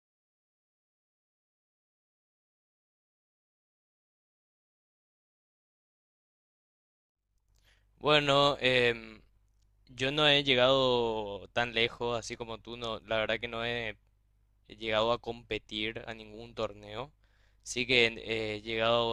Bueno, em, yo no he llegado tan lejos, así como tú, no, la verdad que no he he llegado a competir a ningún torneo. Sí que eh, he llegado